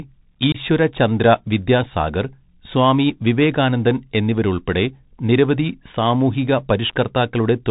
ഈശ്വര ചന്ദ്ര വിദ്യാസാഗർ, സ്വാമി വിവേകാനന്ദൻ എന്നിവരുൾപ്പെടെ നിരവധി സാമൂഹിക പരിഷ്കർത്താക്കളുടെ